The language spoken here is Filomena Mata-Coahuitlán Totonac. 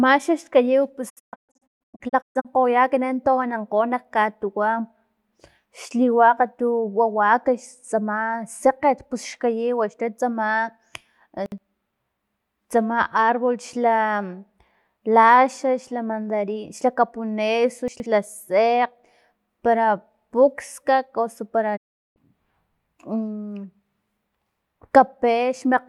Ama xaxkayiw pus lak- lakgtsinkgoya ekitnan tu anankgo nak katuwan xliwakga tu wa- wakax tsama sekget pus xkayiwa xa tsama tsama arbol xla laxax xl mandarin, xla kapuneus osu xlasek, para pukskak o kape, xmakgen